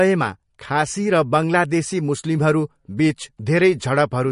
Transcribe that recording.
खासी र बङ्गलादेशी मुस्लिमहरू बिचधेरै झडपहरू